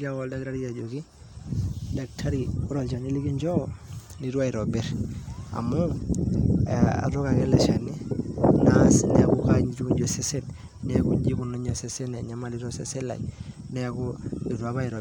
ake oldakitari ajoki ,daktari ore olchani likinchoo nituaitobir ,amu atooko ake ele Shani naas niaku kaikuni osesen neaku inji ikununye osesen Lai .neaku itu apa aitobir